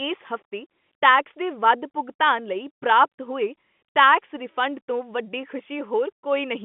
ਇਸ ਹਫ਼ਤੇ ਟੈਕਸ ਦੇ ਵੱਧ ਭੁਗਤਾਨ ਲਈ ਪ੍ਰਾਪਤ ਹੋਏ ਟੈਕਸ ਰਿਫੰਡ ਤੋਂ ਵੱਡੀ ਖੁਸ਼ੀ ਹੋਰ ਕੋਈ ਨਹੀਂ